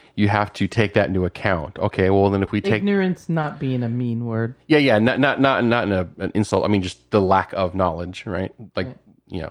You have to take that into account. Okay, well then, if we take ignorance not being a mean word, yeah, yeah, not not not not in a, an insult. I mean, just the lack of knowledge, right? Like, right. you know,